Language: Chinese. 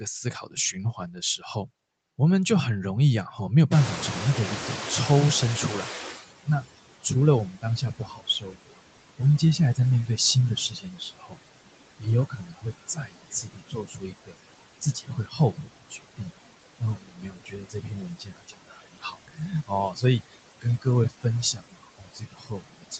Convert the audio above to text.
个思考的循环的时候，我们就很容易啊，哈，没有办法从那个里头抽身出来。那除了我们当下不好受以外，我们接下来在面对新的事件的时候，也有可能会再一次的做出一个自己会后悔的决定。哦，有没有觉得这篇文献他讲的很好哦？所以跟各位分享啊，哦，这个后悔的经验，